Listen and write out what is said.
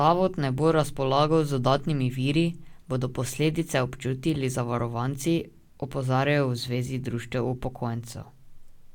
zavod ne bo razpolagal z dodatnimi viri, bodo posledice občutili zavarovanci, opozarjajo v zvezi društev upokojencev.